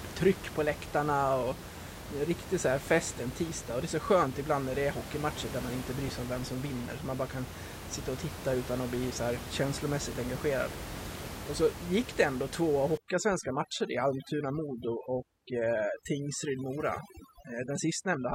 tryck på läktarna och riktigt så här fest en tisdag. Och det är så skönt ibland när det är hockeymatcher där man inte bryr sig om vem som vinner. Så man bara kan sitta och titta utan att bli så här känslomässigt engagerad. Och så gick det ändå två svenska matcher i Almtuna-Modo och eh, Tingsryd-Mora. Eh, den sistnämnda